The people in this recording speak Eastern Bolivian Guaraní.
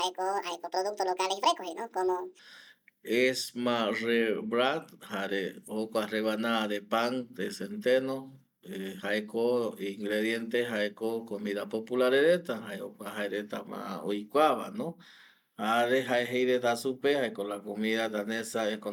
jaeko producto locales y fresco como esmarrebrad jare jokua revanada de pan de centeno jaeko comida popularfes reta jae jokua jaereta ma oikuava jare jae jei reta supe jaeko la comida danesa es